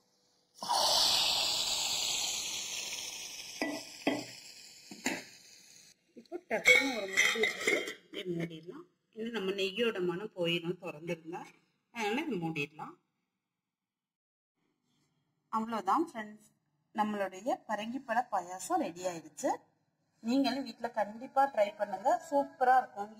இப்போ டக்குன்னு ஒரு மூடி இப்படி மூடிடலாம் இது நம்ம நெய்யோட மனம் போயிடும் திறந்துருங்க அதனால் இது மூடிடலாம் அவ்வளோதான் ஃப்ரெண்ட்ஸ் நம்மளுடைய பரங்கிப்பழ பாயாசம் ரெடி ஆயிடுச்சு நீங்களும் வீட்டில் கண்டிப்பாக ட்ரை பண்ணுங்க சூப்பராக இருக்கும்